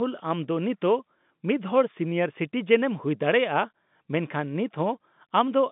ᱟᱢ ᱫᱚ ᱱᱤᱛᱚᱜ ᱢᱤᱫᱦᱚᱲ ᱥᱤᱱᱤᱭᱟᱨ ᱥᱤᱴᱤᱡᱮᱱᱮᱢ ᱦᱩᱭ ᱫᱟᱲᱮᱭᱟᱜᱼᱟ, ᱢᱮᱱᱠᱷᱟᱱ ᱱᱤᱛ ᱦᱚᱸ ᱟᱢ ᱫᱚ